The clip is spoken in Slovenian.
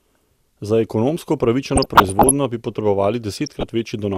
Za ekonomsko upravičeno proizvodnjo bi potrebovali desetkrat večji